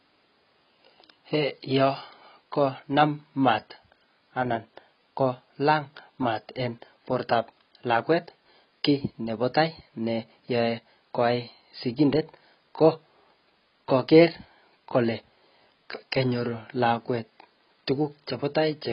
um Yokonam maat anan ko lang maat en portop lakwet, kiy nebo tai neyae koai sigindet ko koker kole ke-kenyoru lakwet tuguk chebo tai